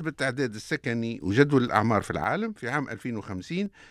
التعداد السكني وجدول الأعمار في العالم في عام 2050